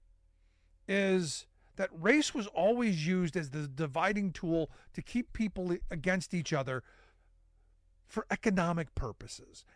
is that race was always used as the dividing tool to keep people against each other for economic purposes.